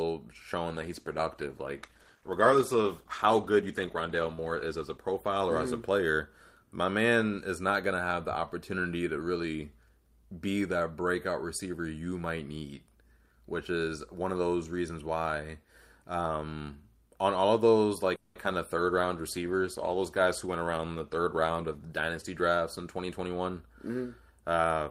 showing that he's productive. Like, regardless of how good you think Rondale Moore is as a profile or mm-hmm. as a mm. player, my man is not going to have the opportunity to really be that breakout receiver you might need, which is one of those reasons why. Um, on all of those like kind of third round receivers, all those guys who went around the third round of dynasty drafts in 2021, mm-hmm. um,